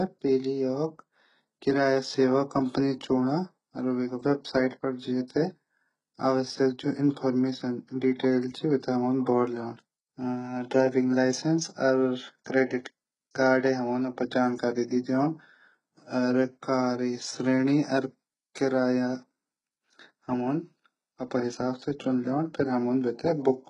पलै किराया सेवा कम्पनी चूनण और साइड पर जैकी आवश्यक जानकारी वेथे हमन भोरी दीण ड्राइविंग लैसेंस क्रेडिट कार्ड जानकारी नी दिणू कार श्रेणी अपडी हिसाब से चुन लीण बुक